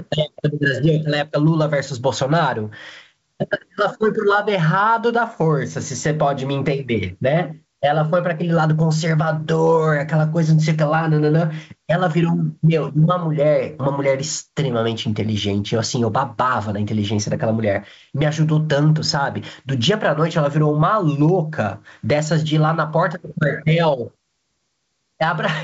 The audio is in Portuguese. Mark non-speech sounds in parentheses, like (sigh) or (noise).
aquela época do Brasil, aquela época Lula versus Bolsonaro? Ela foi para o lado errado da força, se você pode me entender, né? Ela foi para aquele lado conservador, aquela coisa não sei o que lá, nananã. Ela virou, um, meu, uma mulher, uma mulher extremamente inteligente. Eu, assim, eu babava na inteligência daquela mulher. Me ajudou tanto, sabe? Do dia pra noite, ela virou uma louca dessas de ir lá na porta do quartel. Abra... (laughs)